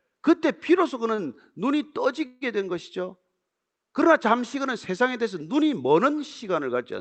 그때 비로소 그는 눈이 떠지게 된 것이죠. 그러나 잠시 그는 세상에 대해서 눈이 먼 시간을 갖지